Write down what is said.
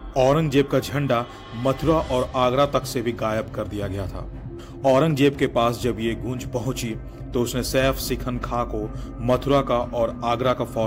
औरंगजेब का झंडा मथुरा और आगरा तक से भी गायब कर दिया गया था औरंगजेब के पास जब ये गूंज पहुंची तो उसने सैफ सिखन खा को मथुरा का और आगरा का